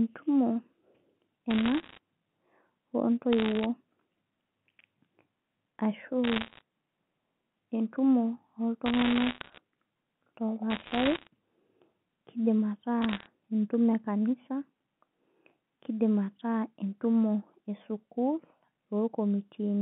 Entumo ena oo ntoiwuo ashu entumo oo ltung'ana loo pashari kidim ataa entumo ee kanisa kidim ataa entumo ee sukul oo ircomitini